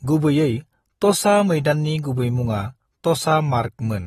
गुबैयै तोसा मैदाननि गुबै मुङा "तोसा मार्ग" मोन।